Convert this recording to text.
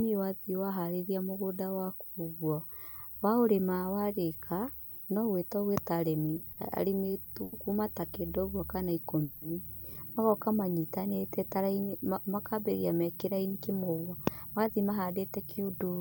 wathiĩ waharĩria mũgũnda waku ũguo, wa ũrĩma warĩka, no gwĩta ũgwĩta arĩmi. Arĩmi kuma ta kenda ũguo kana ikũmi. Magoka manyitanĩte ta raini, makambĩrĩria me kĩraini kĩmwe ũguo, magathiĩ mahandĩte kĩundutho